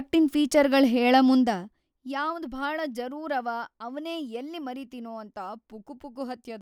ಫೀಚರ್‌ಗಳ್‌ ಹೇಳಮುಂದ ಯಾವ್ದ್‌ ಭಾಳ ಜರೂರ್‌ ಅವ ಅವ್ನೇ ಯಲ್ಲಿ ಮರೀತಿನೊ ಅಂತ ಪುಕುಪುಕು ಹತ್ಯದ.